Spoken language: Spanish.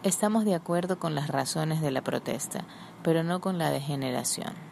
Estamos de acuerdo con las razones de la protesta, pero no con la degeneración"".